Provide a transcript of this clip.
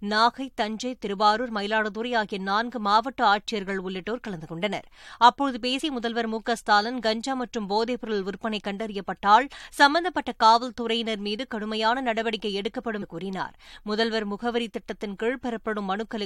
நாகை தஞ்சை திருவாரூர் மயிலாடுதுறை ஆகிய நான்கு மாவட்ட ஆட்சியர்கள் உள்ளிட்டோர் கலந்து கொண்டனர் அப்போது பேசிய முதல்வர் மு ஸ்டாலின் கஞ்சா மற்றும் போதைப்பொருள் விற்பனை கண்டறியப்பட்டால் சம்பந்தப்பட்ட காவல்துறையினர் மீது கடுமையான நடவடிக்கை எடுக்கப்படும் என்று கூறினார் முதல்வர் முகவரி திட்டத்தின் கீழ் பெறப்படும் மனுக்களுக்கு